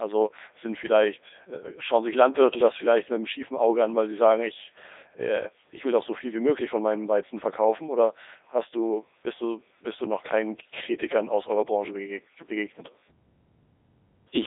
Also sind vielleicht, äh, schauen sich Landwirte das vielleicht mit einem schiefen Auge an, weil sie sagen, ich, äh, ich will doch so viel wie möglich von meinem Weizen verkaufen oder hast du, bist du, bist du noch keinen Kritikern aus eurer Branche begegnet? Ich